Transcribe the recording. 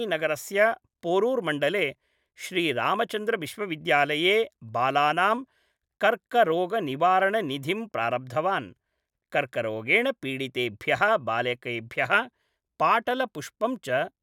चेन्नैनगरस्य पोरुर् मण्डले श्रीरामचन्द्रविश्वविद्यालये बालानां कर्करोगनिवारणनिधिं प्रारब्धवान्, कर्करोगेण पीडितेभ्यः बालकेभ्यः पाटलपुष्पं च